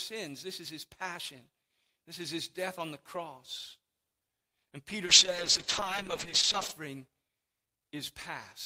sins. This is his passion. This is his death on the cross. And Peter says the time of his suffering is past.